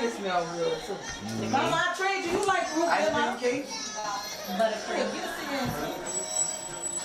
it smells real too. If hmm Mama, I trade you. You like root beer, Mama? cake? Buttercream. You see it?